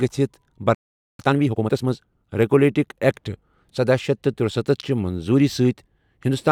گٔژھِتھ برطانوی حکوٗمتَس منز ریگولیٹنگ ایکٹ سدہَ شیتھ ترٛسَتتھ چہِ منظوٗری سۭتۍ ہندوستانٕ